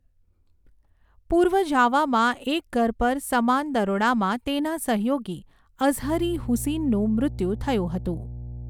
પૂર્વ જાવામાં એક ઘર પર સમાન દરોડામાં તેના સહયોગી અઝહરી હુસિનનું મૃત્યુ થયું હતું.